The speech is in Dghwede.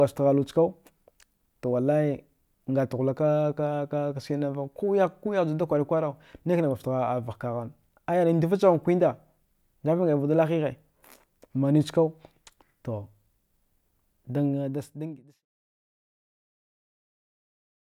gwadjgaft ghalwa tkau to wallai ngata ghulaka skinava, ku wiyah juwatada kwaraki kwara naikanai gwadjgaft vghakagha aya in dvachaghan kwinda ngaivaka ngaiva wud lahighe manuwe ska to da selsagka manachske,